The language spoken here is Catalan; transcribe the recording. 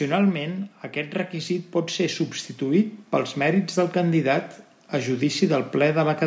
Excepcionalment aquest requisit pot ser substituït pels mèrits del candidat, a judici del Ple de